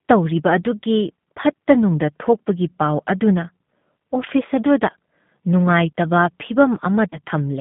ꯇꯧꯔꯤꯕ ꯑꯗꯨꯒꯤ ꯐꯠꯇ ꯅꯨꯡꯗ ꯊꯣꯛꯄꯒꯤ ꯄꯥꯎ ꯑꯗꯨꯅ ꯑꯣꯐꯤꯁ ꯑꯗꯨꯗ ꯅꯨꯉꯥꯏꯇꯕ ꯐꯤꯚꯝ ꯑꯃꯗ ꯊꯝꯂꯦ꯫